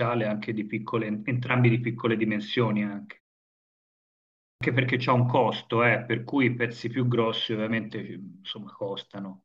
anche di piccole, entrambi di piccole dimensioni anche. Anche perché c'è un costo, eh, per cui i pezzi più grossi ovviamente, insomma, costano.